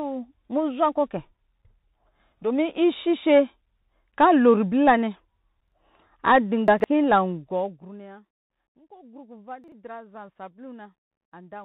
muza kɔ kɛ domi ishishe kɔ alo ribu la nɛ adɔ nga kɔ langɔɔ gru nɛ wa, igrɔ didra zan sapluu na anza